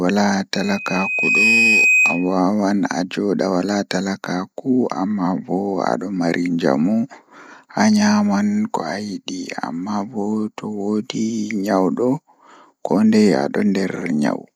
walla nde waɗata adaa, miɗo ɗonnoo nde waɗata adaa. Aadaa ɗum waɗi ɓurɗe e jammaaji e njamaaji, sabu ko heɓugol hayre e ndiyam ko fota. Heɓugol adaa wi'ude ɗum ko njam heewta e jowɗe keewɗi